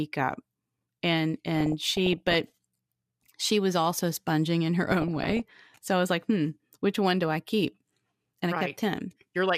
up, and and she, but she was also sponging in her own way. So I was like, "Hmm, which one do I keep?" and right. it kept him. You're like